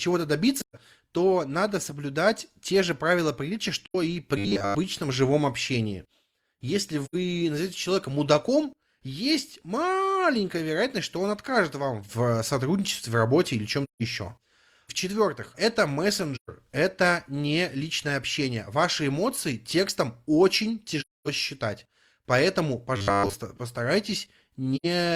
чего-то добиться, то надо соблюдать те же правила приличия, что и при обычном живом общении. Если вы назовете человека мудаком, есть маленькая вероятность, что он откажет вам в сотрудничестве, в работе или чем-то еще. В-четвертых, это мессенджер, это не личное общение. Ваши эмоции текстом очень тяжело считать. Поэтому, пожалуйста, постарайтесь не